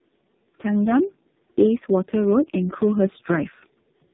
Thanggam Bayswater Road and Crowhurst Drive